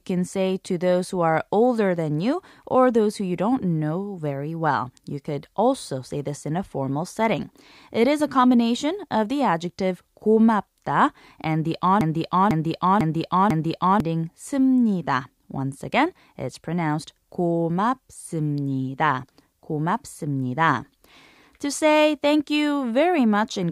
can say to those who are older than you or those who you don't know very well. You could also say this in a formal setting. It is a combination of the adjective 고맙다 and the honorific ending 씁니다. Once again, it's pronounced 고맙습니다. 고맙습니다. To say thank you very much in